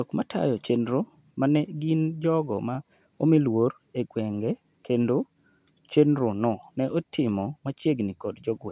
matayo chenro mne gin jogo ma omoluor e gweng' kendo chenro no ne itimo machiegni kod jogweng